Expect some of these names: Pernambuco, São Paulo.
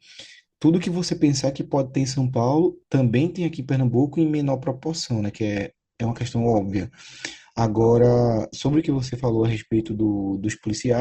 tudo que você pensar que pode ter em São Paulo, também tem aqui em Pernambuco em menor proporção, né? Que é, é uma questão óbvia. Agora, sobre o que você falou a respeito do, dos policiais,